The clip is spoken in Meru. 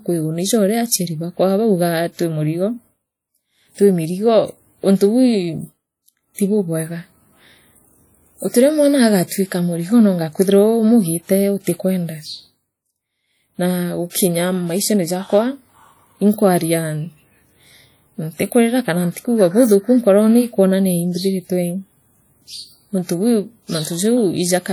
kwi uuni jooria achiaribaakwa baugaa twi murigo twi mirigo untubuu ii tibubwega itirio mwana agaatwika murimo roonga kwithirwa umugiite utikwenda naa gukinya maishene jaakwa imkwaria ntikurira kara ntikugua buutuku nkorone ikwonania imbithiritwe untu buu mantu jau